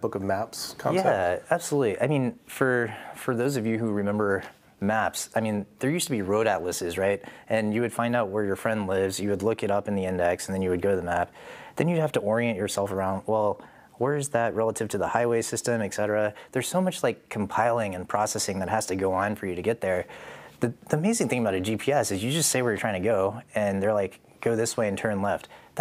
book of maps concept? Yeah, absolutely. I mean, for, for those of you who remember maps, I mean, there used to be road atlases, right? And you would find out where your friend lives, you would look it up in the index, and then you would go to the map. Then you'd have to orient yourself around, well, where is that relative to the highway system, et cetera? There's so much like compiling and processing that has to go on for you to get there. The, the amazing thing about a GPS is you just say where you're trying to go, and they're like, go this way and turn left.